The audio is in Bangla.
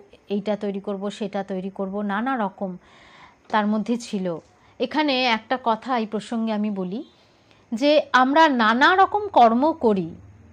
এইটা তৈরি করব সেটা তৈরি করব নানা রকম তার মধ্যে ছিল এখানে একটা কথা এই প্রসঙ্গে আমি বলি যে আমরা নানা রকম কর্ম করি